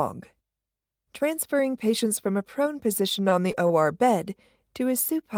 Ogg. Transferring patients from a prone position on the OR bed to a supine